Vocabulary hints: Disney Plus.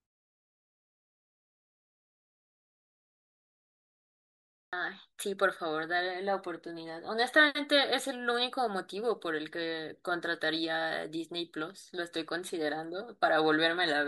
Ay, sí, por favor, dale la oportunidad. Honestamente, es el único motivo por el que contrataría a Disney Plus. Lo estoy considerando para volvérmela a